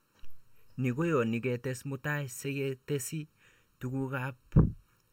Ni koyoni ketes mutai siketesi tugukab